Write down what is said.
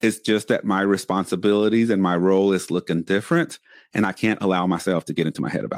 It's just that my responsibilities and my role is looking different, and I can't allow myself to get into my head about